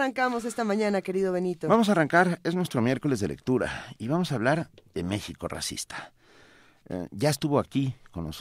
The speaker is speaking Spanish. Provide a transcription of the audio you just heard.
arrancamos esta mañana, querido Benito? Vamos a arrancar, es nuestro miércoles de lectura y vamos a hablar de México racista. Eh, ya estuvo aquí con